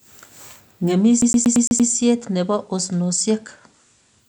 Ng'emisyet ne bo osnosyek